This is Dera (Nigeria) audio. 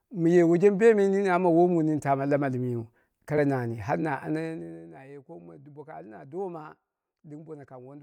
mɨ ye wajen bemei amma woi mu nini taama la anama limiyu kara nani har na anano nene naye komi boko ahe domma na kang wonduwoi